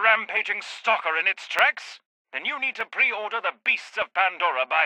rampaging stalker in its tracks? then you need to pre-order The Beasts of Pandora by